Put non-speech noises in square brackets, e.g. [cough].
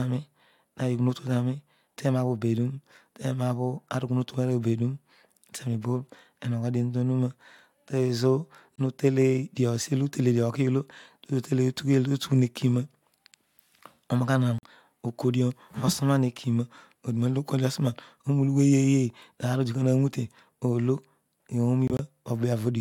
tamo obho tenabho obeduro tenabho tarughuwtu obho obeduro ahsebh wa ibuon ehogho dien obhotowuroa [hesitation] tezo motele nesieolo uteledio ogh olo motele motughel totu nekina omanughan okidian osuna mekina adunolo to kodi [hesitation] esuna tomulughu okoleyeeye maa orolo odikua namute olo oomibha pogh avo